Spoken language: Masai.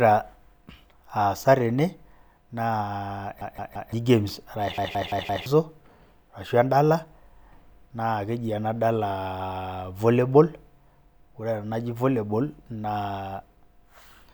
aasa tene, naa entoki naji games arashu michezo aashu endala, naa keji ena dala volleyball. Ore tanajo volleyball naa